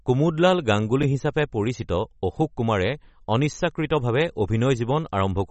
কুমুদলাল গাঙ্গুলি হিচাপে পৰিচিত অশোক কুমাৰে অনিচ্ছাকৃতভাৱে অভিনয়ৰ জীৱন আৰম্ভ